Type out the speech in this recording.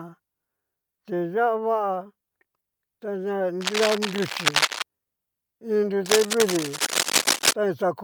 tiyá va ta nre lia nruchí, iin nrute vidii ta ni xa